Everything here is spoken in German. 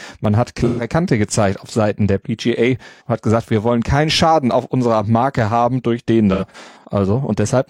Man hat klare Kante gezeigt auf Seiten der PGA hat gesagt, wir wollen keinen Schaden auf unserer Marke haben durch den da. Also, und deshalb